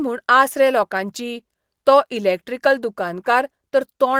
म्हूण आस रे लोकांची, तो इलॅक्ट्रिकल दुकानकार तर